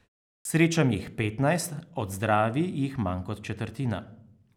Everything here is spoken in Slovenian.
Srečam jih petnajst, odzdravi jih manj kot četrtina.